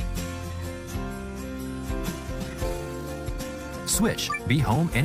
Switch. Be home